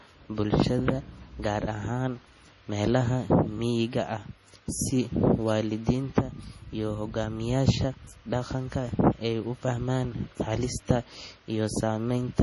gar ahan melaha miga,